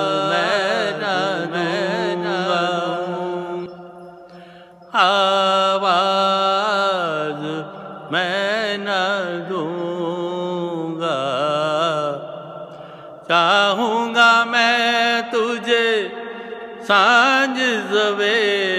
आवाज मैं न दूंगा आ चाहूँगा चाहूँगा मैं तुझे सांझ सवेरे